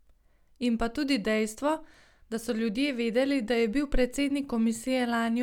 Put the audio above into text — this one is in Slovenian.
In pa tudi dejstvo, da so ljudje vedeli, da je bil predsednik komisije lani